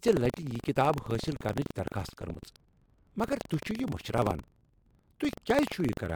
لٹہ یہ کتاب حٲصل کرنٕچ درخاست کٔرمٕژ مگر تہۍ چھو یہ مشراوان، تہۍ کیٛاز چھو یہ کران؟